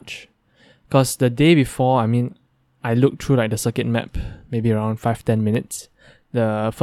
much because the day before, I mean, I looked through like the circuit map, maybe around 5 10 minutes. The